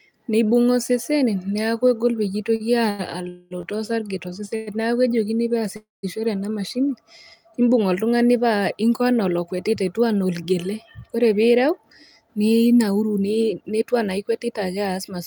neibung'a osesen neaku egol peye eitoki alotoo osarge to sesen, neaku ejokini peasishore ena mashine, imbung oltung'ani paa inko anaa olokwetita etiu anaa olgele, ore piireu, ninauru, netiu anaa ikwetita ake aas